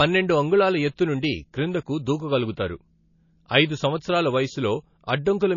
పన్నెండు అంగుళాల ఎత్తు నుండి క్రిందకు దూకగలుగుతారు, అయిదు సంవత్సరాల వయసులో అడ్డంకుల